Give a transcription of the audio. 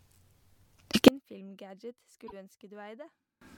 Hvilken film-gadget skulle ønske du eide?